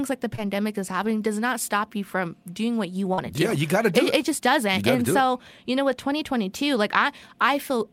like the pandemic is happening does not stop you from doing what you want to do yeah you gotta do it, it. it just doesn't and do so it. you know with 2022 like i i feel